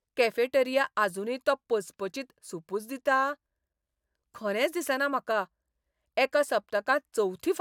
Cafeteria आजुनूय तो पचपचीत सूपुच दिता? खरेंच दिसना म्हाका. एका सप्तकांत चवथी